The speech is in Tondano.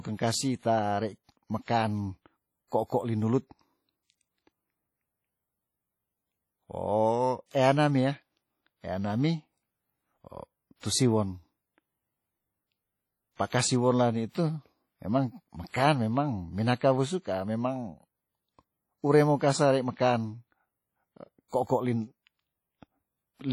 kengkasi ta rei mekan ko'ko' linulut oh eana mia eanami tu siwon paka siwon la nitu memang mekan memang mina kawo suka memang ure mo kasare mekan ko'ko' lin-